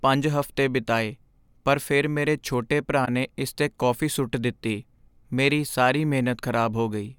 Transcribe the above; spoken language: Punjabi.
ਪੰਜ ਹਫ਼ਤੇ ਬਿਤਾਏ ਪਰ ਫਿਰ ਮੇਰੇ ਛੋਟੇ ਭਰਾ ਨੇ ਇਸ 'ਤੇ ਕੌਫੀ ਸੁੱਟ ਦਿੱਤੀ ਮੇਰੀ ਸਾਰੀ ਮਿਹਨਤ ਖ਼ਰਾਬ ਹੋ ਗਈ